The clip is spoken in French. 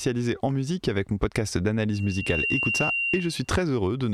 spécialisé en musique avec mon podcast d'analyse musicale Écoute ça, et je suis très heureux de ne